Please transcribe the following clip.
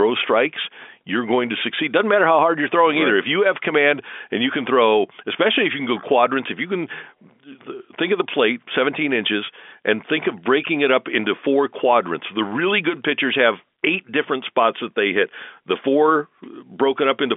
throw strikes, you're going to succeed. Doesn't matter how hard you're throwing right. either. If you have command and you can throw, especially if you can go quadrants, if you can think of the plate, 17 inches, and think of breaking it up into four quadrants. The really good pitchers have eight different spots that they hit. The four broken up into